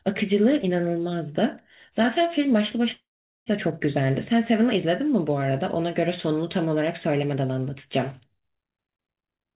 akıcılığı inanılmazdı. Zaten film başlı başına çok güzeldi. Sen Seven'ı izledin mi bu arada? Ona göre sonunu tam olarak söylemeden anlatacağım.